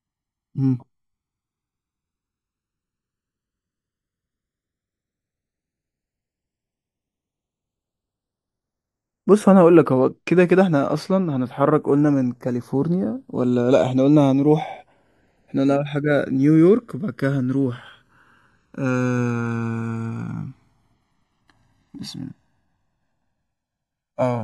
بص انا هقول لك هو كده كده احنا اصلا هنتحرك قلنا من كاليفورنيا ولا لا احنا قلنا هنروح احنا قلنا اول حاجه نيويورك وبعد كده هنروح آه... بسم الله اه